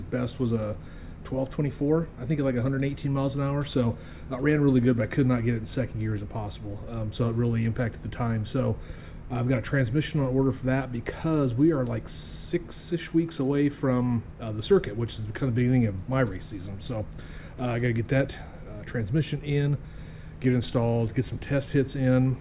best was a 1224, I think it's like 118 miles an hour. So I uh, ran really good, but I could not get it in second gear as possible. Um, so it really impacted the time. So I've got a transmission on order for that because we are like six ish weeks away from uh, the circuit, which is kind of the beginning of my race season. So uh, I got to get that uh, transmission in, get it installed, get some test hits in,